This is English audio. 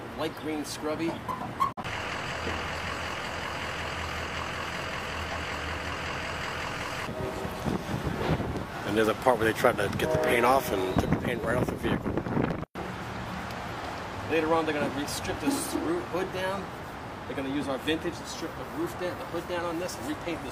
light green scrubby. And there's a part where they tried to get the paint off and took the paint right off the vehicle. Later on, they're going to strip this hood down. They're going to use our vintage to strip the roof down, the hood down on this and repaint this